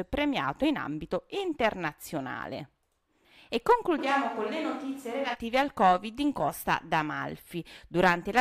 e premiato in ambito internazionale. E concludiamo con le notizie relative al Covid in Costa d'Amalfi. Durante la